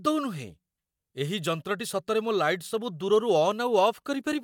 ଆଦୌ ନୁହେଁ! ଏହି ଯନ୍ତ୍ରଟି ସତରେ ମୋ ଲାଇଟ୍‌ ସବୁ ଦୂରରୁ ଅନ୍ ଆଉ ଅଫ୍ କରିପାରିବ?